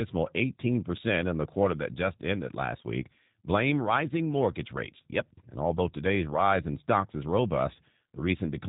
dismal 18% in the quarter that just ended last week. Blame rising mortgage rates. Yep. And although today's rise in stocks is robust, the recent